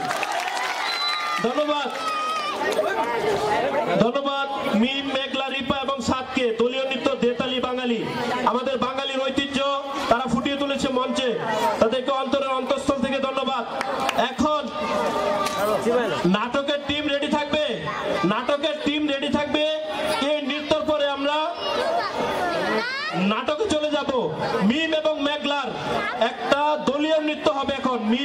ধন্যবাদ ধন্যবাদ মিম মেঘলা রিপা এবং সাতকে দলীয় নৃত্য দেতালি বাঙালি আমাদের বাঙালির ঐতিহ্য তারা ফুটিয়ে তুলেছে মঞ্চে তাদেরকে অন্তরের অন্তঃস্থল থেকে ধন্যবাদ এখন নাটকের টিম রেডি থাকবে নাটকের টিম রেডি থাকবে এই নৃত্যর পরে আমরা নাটক যাব মিম এবং মেঘলার একটা দলীয় নৃত্য হবে এখন মিম